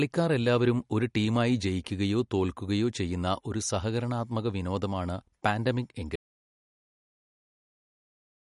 കളിക്കാർ എല്ലാവരും ഒരു ടീമായി ജയിക്കുകയോ തോൽക്കുകയോ ചെയ്യുന്ന ഒരു സഹകരണാത്മക വിനോദമാണ് പാൻഡെമിക് എങ്കിൽ